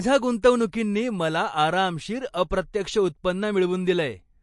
माझ्या गुंतवणुकींनी मला आरामशीर अप्रत्यक्ष उत्पन्न मिळवून दिलंय.